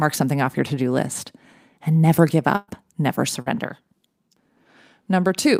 mark something off your to do list. And never give up, never surrender. Number two,